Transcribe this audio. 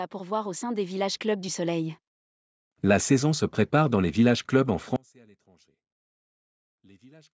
à pourvoir au sein des villages Club du Soleil. La saison se prépare dans les villages Club en France et à l'étranger. Les villages